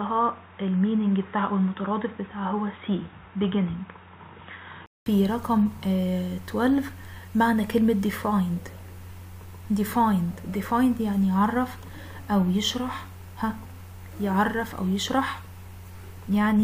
لها الميننج أو المترادف بتاع هو C beginning في رقم 12 آه، معنى كلمة defined defined defined يعني يعرف أو يشرح ها يعرف أو يشرح يعني